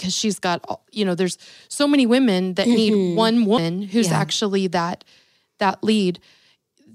because she's got you know there's so many women that mm-hmm. need one woman who's yeah. actually that that lead